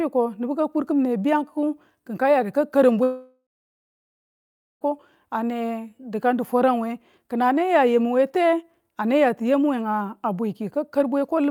fiko nibu ka kurkimin biyang kikki n kin ka yadu ka karing bweko a ne dikan di fwaran we. Kin ane ya yam we te ane ya ti yam we a bwikiyu ka kar bweko